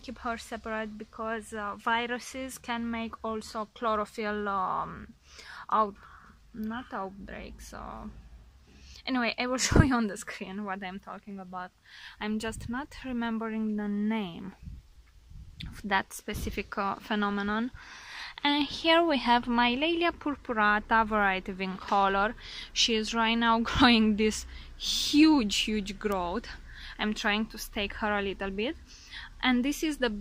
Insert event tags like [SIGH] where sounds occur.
keep her separate because uh, viruses can make also chlorophyll um, out not outbreak so anyway i will [LAUGHS] show you on the screen what i'm talking about i'm just not remembering the name of that specific uh, phenomenon and here we have my Laelia purpurata variety in color she is right now [LAUGHS] growing this huge huge growth i'm trying to stake her a little bit and this is the